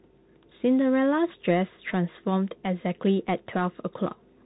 Cinderella's dress transformed exactly at twelve o'clock